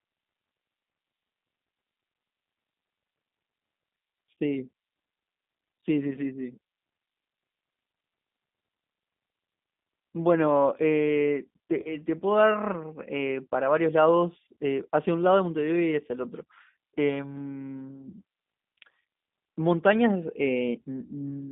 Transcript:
Sí. Sí, sí, sí, sí. Bueno, eh, te, te puedo dar eh, para varios lados, eh, hacia un lado de Montevideo y hacia el otro. Em, montañas, eh, n- no